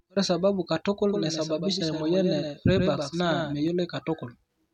Ore sababu katukul naisababisha emoyian e Freiberg's naa meyioloi katukul